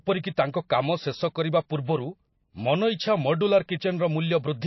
ଏପରିକି ତାଙ୍କ କାମ ଶେଷ କରିବା ପୂର୍ବରୁ, ମନଇଚ୍ଛା ମଡ୍ୟୁଲାର କିଚେନ୍‌ର ମୂଲ୍ୟ ବୃଦ୍ଧି